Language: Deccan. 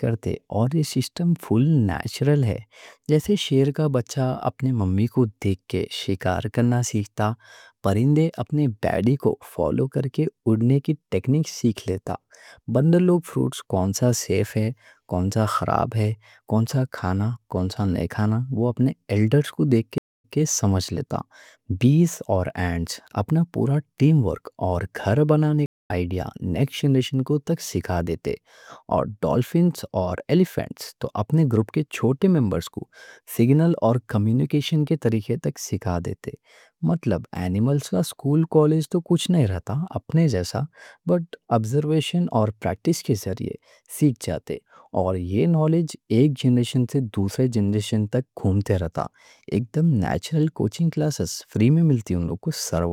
کرتے، اور یہ سسٹم فل نیچرل ہے۔ جیسے شیر کا بچہ اپنی ممی کو دیکھ کے شکار کرنا سیکھتا، پرندے اپنے ڈیڈی کو فالو کرکے اڑنے کی ٹیکنیک سیکھ لیتا۔ بندر لوگ فروٹس کون سا سیف ہے، کون سا خراب ہے، کون سا کھانا، کون سا نہیں کھانا، وہ اپنے ایلڈرز کو دیکھ کے سمجھ لیتا۔ بیز اور اینٹس اپنا پورا ٹیم ورک اور گھر بنانے آئیڈیا نیکس جنریشن تک سکھا دیتے۔ اور ڈالفنز اور ایلیفینٹس تو اپنے گروپ کے چھوٹے میمبرز کو سگنل اور کمیونیکیشن کے طریقے تک سکھا دیتے۔ مطلب اینیملز کا اسکول کالج تو کچھ نہیں رہتا، اپنے جیسا بس آبزرویشن اور پریکٹس کے ذریعے یہ سیکھ جاتے۔ اور یہ نالج ایک جنریشن سے دوسرے جنریشن تک گھومتے رہتا۔ ایک دم نیچرل کوچنگ کلاسز فری میں ملتی ہیں ان لوگ کو سروائیول